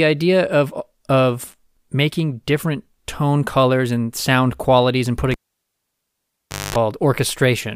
idea of of making different tone colors and sound qualities and putting called orchestration,